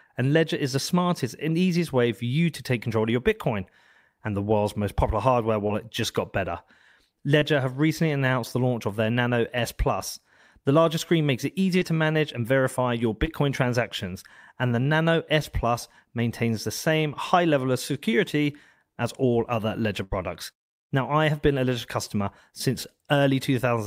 and Ledger is the smartest and easiest way for you to take control of your Bitcoin. And the world's most popular hardware wallet just got better. Ledger have recently announced the launch of their Nano S Plus, the larger screen makes it easier to manage and verify your Bitcoin transactions, and the Nano S Plus maintains the same high level of security as all other Ledger products. Now, I have been a Ledger customer since early